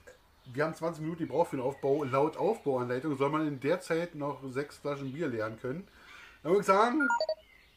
Wir haben 20 Minuten gebraucht für den Aufbau. Laut Aufbauanleitung soll man in der Zeit noch sechs Flaschen Bier leeren können. Da würde ich sagen,